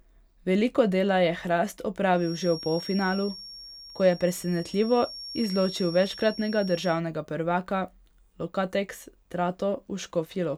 Veliko dela je Hrast opravil že v polfinalu, ko je presenetljivo izločil večkratnega državnega prvaka Lokateks Trato v Škofji